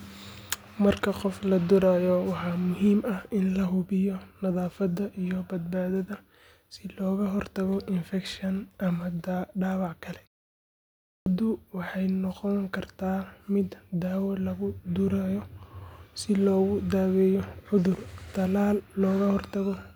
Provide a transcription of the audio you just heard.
Marka qof la durayo waxaa muhiim ah in la hubiyo nadaafadda iyo badbaadada si looga hortago infekshan ama dhaawac kale. Cirbaddu waxay noqon kartaa mid daawo lagu durayo si loogu daaweeyo cudur, talaal looga hortago